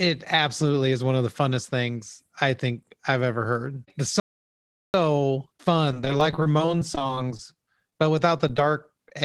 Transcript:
it absolutely is one of the funnest things I think I've ever heard. The songs so fun. They're like Ramon songs, but without the dark